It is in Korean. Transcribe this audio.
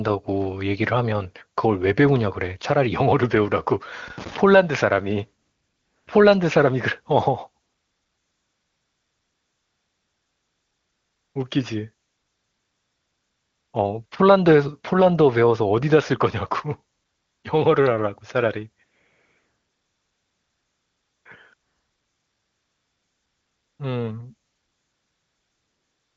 배운다고 얘기를 하면 그걸 왜 배우냐 그래. 차라리 영어를 배우라고 폴란드 사람이. 폴란드 사람이 그래. 어, 웃기지. 어, 폴란드에서, 폴란드어 배워서 어디다 쓸 거냐고. 영어를 하라고, 차라리. 음,